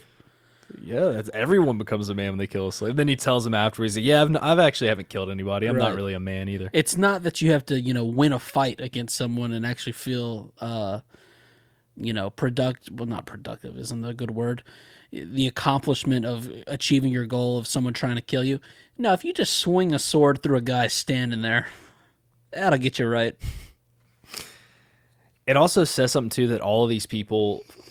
Yeah, that's everyone becomes a man when they kill a slave. Then he tells him afterwards, "Yeah, I've, n- I've actually haven't killed anybody. I'm not really a man either." It's not that you have to, you know, win a fight against someone and actually feel, uh, you know, product. Well, not productive isn't a good word. The accomplishment of achieving your goal of someone trying to kill you. No, if you just swing a sword through a guy standing there, that'll get you right. It also says something too that all of these people